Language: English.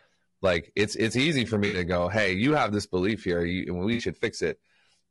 like it's it's easy for me to go, "Hey, you have this belief here, you, we should fix it."